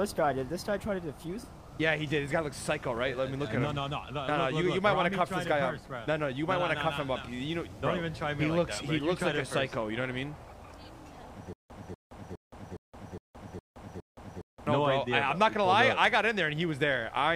this guy did. This guy tried to defuse. Yeah, he did. He's got psycho, right? Let me look at no, him. No, no, no, no, no. Look, you, look, you might want to cuff this guy up. No, no, you might no, want to no, cuff him up. You know, bro, don't even try me. He like looks, that, he looks like a psycho. You know what I mean? Okay, know, no bro. Idea, I, am not gonna lie. I got in there and he was there. I